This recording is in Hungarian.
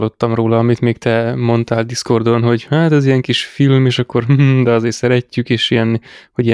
hallottam róla, amit még te mondtál Discordon, hogy hát ez ilyen kis film, és akkor hm, de azért szeretjük, és ilyen, hogy ilyen